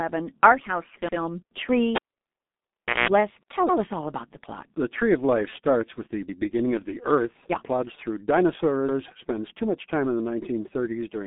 art house film Tree Les, tell us all about the plot. The Tree of Life starts with the beginning of the Earth, yeah. plods through dinosaurs, spends too much time in the 1930s during